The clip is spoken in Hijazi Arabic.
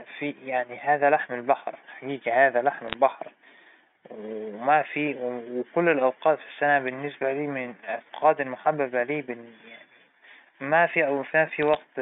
من برة، بشوف الكواكب الثانية،